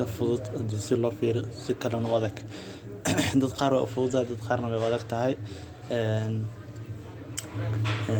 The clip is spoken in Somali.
fudud hadii si lo firiyo sikalana u adhag dad qar wy ufududahay dad qar